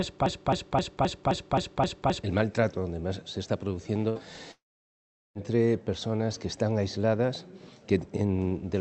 El maltrato donde más se está produciendo entre personas que están aisladas, que de